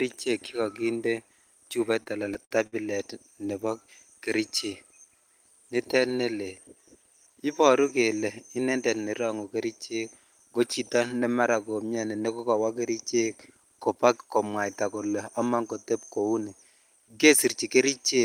kerichek chekokinde chuboit alan tablet nebo kerichek nitet ne lel iboru kelee inended nerongu kerichek ko chito ne maraa komioni kokowo kerichek kobakomwaitaa kole amon kotep kou nii kesirchi kerichek